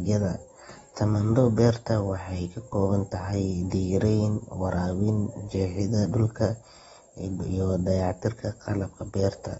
dalagyada. Tamandho berta waxay ka kooban tahay dhirayn, waraabin, jeexidda dhulka, iyo dayactirka qalabka beerta.